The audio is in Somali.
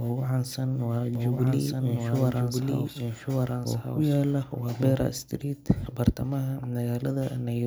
ugu caansan waa Jubilee Insurance House, oo ku yaalla Wabera Street, bartamaha magaalada